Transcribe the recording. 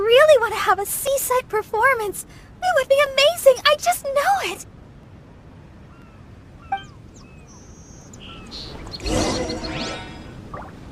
really want to have a seaside performance. It would be amazing. I just know it.